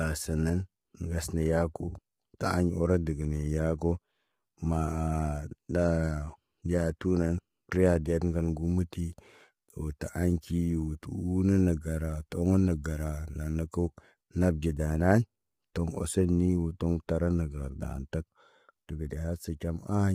ŋgaasə nen, nuwesna yaaku, taaɲ oro digini yaako. Maa, daa, yaatu nan, təre yaad de ate ŋgal ŋgurmuti. Woo tə aaɲki wo tə tuu na na garato toman gara naana ko nab ɟidaana. Toŋg oseyni wo toŋg taranaa gal ɗaan tak. Tube daya see ɟam